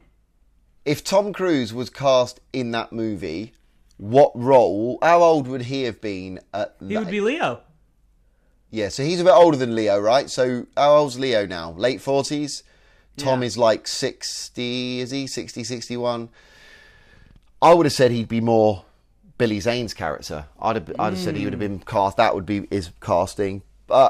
If Tom Cruise was cast in that movie what role? How old would he have been? At he would be Leo. Yeah, so he's a bit older than Leo, right? So how old's Leo now? Late forties. Tom yeah. is like sixty. Is he 60, 61? I would have said he'd be more Billy Zane's character. I'd have, I'd have mm. said he would have been mm. cast. That would be his casting. But